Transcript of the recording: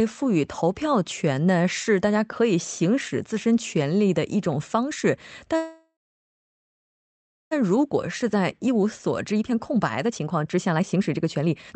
赋予投票权呢，是大家可以行使自身权利的一种方式。但如果是在一无所知、一片空白的情况之下来行使这个权利，